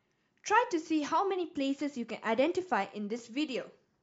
try to see how many places you can identify in this video